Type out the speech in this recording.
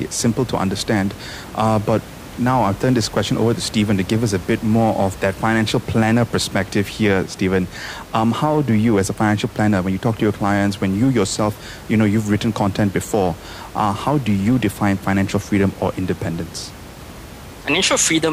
simple to understand. Uh, but now I'll turn this question over to Stephen to give us a bit more of that financial planner perspective here, Stephen. Um, how do you, as a financial planner, when you talk to your clients, when you yourself, you know, you've written content before, uh, how do you define financial freedom or independence? financial freedom